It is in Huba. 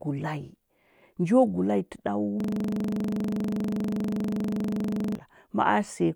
gu layi njo gu layi tɚɗu, shala ma’a siya